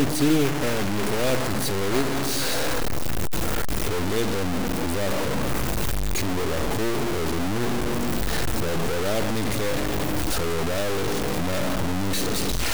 cilj pa je oblikovati celovit, pregleden zakon, ki bo lahko razumljiv za uporabnike, so dodali na ministrstvu.